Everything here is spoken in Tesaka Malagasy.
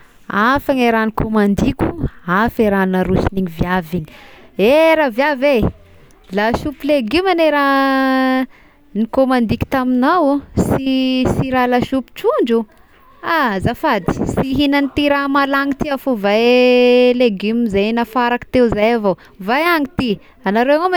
hafa ny raha ny kômandiko, hafa ny raha naroson'igny viavy igny, eeh raha viavy eh lasopy legume agne raha nikômandiko tamignao sy sy raha lasopy trondro, ah azafady sy hihigna an'ity raha malagny ty iaho fa hovay eh legume zay nafarako teo zay avao, hovay agny ity, anareo ako ma